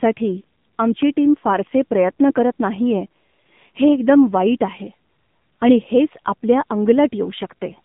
करण्यासाठी आमची टीम फारसे प्रयत्न करत नाहीये हे एकदम वाईट आहे आणि हेच आपल्या अंगलट येऊ शकते.